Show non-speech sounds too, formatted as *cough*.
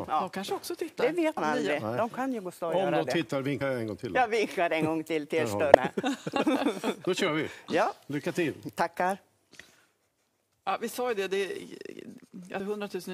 ja. de kanske också tittar. Det vet man aldrig. Nej. De kan ju gå och Om de tittar, vinkar jag en gång till. Då. Jag vinkar en gång till till er större med. *laughs* då kör vi. Ja. Lycka till. Tackar. Ja, vi sa ju det, det är, alltså 100 000